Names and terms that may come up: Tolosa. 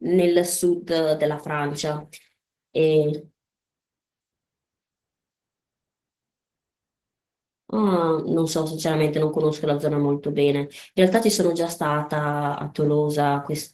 nel sud della Francia. E Ah, non so, sinceramente non conosco la zona molto bene. In realtà ci sono già stata a Tolosa